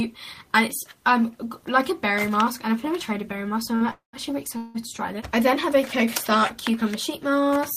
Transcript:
and it's um like a berry mask and I've never tried a berry mask so I'm actually really excited to try this. I then have a Coke Star cucumber sheet mask,